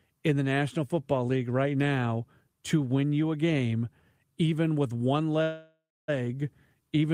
in the National Football League right now to win you a game, even with one leg, even